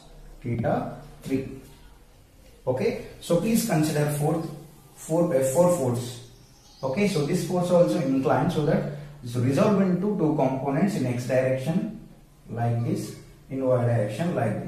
theta 3. Okay, so please consider fourth, four, uh, four force okay so this force also inclined so that it's resolved into two components in x direction like this in y direction like